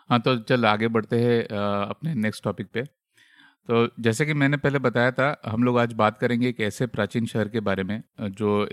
हाँ तो चल आगे बढ़ते हैं अपने नेक्स्ट टॉपिक पे तो जैसे कि मैंने पहले बताया था हम लोग आज बात करेंगे एक ऐसे प्राचीन शहर के बारे में जो